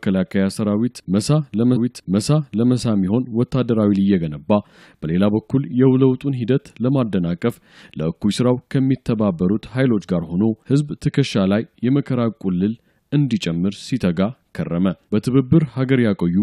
መከላከያ ሰራዊት መሳ ለመሳ የሚሆን ወታደራዊ ሊየገነባ በሌላ በኩል የለውጡን ሂደት ለማደናቀፍ ለእኩይ ስራው ከሚተባበሩት ኃይሎች ጋር ሆኖ ህዝብ ትከሻ ላይ የመከራ ቁልል እንዲጨምር ሲተጋ ከረመ። በትብብር ሀገር ያቆዩ